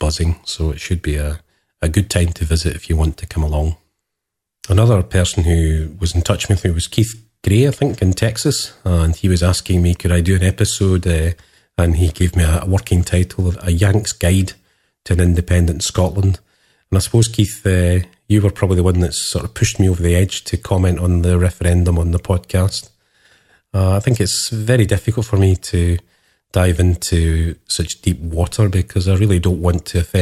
buzzing. So it should be a, a good time to visit if you want to come along. Another person who was in touch with me was Keith Gray, I think, in Texas, and he was asking me, could I do an episode? Uh, and he gave me a working title of A Yanks Guide to an independent Scotland. And I suppose, Keith, uh, you were probably the one that sort of pushed me over the edge to comment on the referendum on the podcast. Uh, I think it's very difficult for me to dive into such deep water because I really don't want to offend